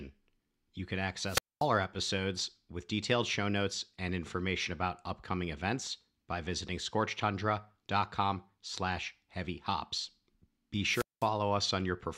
You can access our episodes with detailed show notes and information about upcoming events by visiting scorchtundra.com slash heavyhops. Be follow us on your preferred